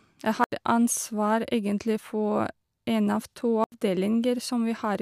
jeg har ansvar, egentlig, for én av to avdelinger som vi har